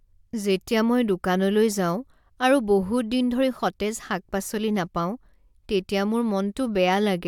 যেতিয়া মই দোকানলৈ যাওঁ আৰু বহুত দিন ধৰি সতেজ শাক পাচলি নাপাওঁ তেতিয়া মোৰ মনটো বেয়া লাগে।